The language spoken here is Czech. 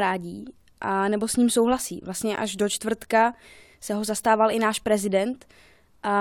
kamarádí? A nebo s ním souhlasí? Vlastně až do čtvrtka se ho zastával i náš prezident a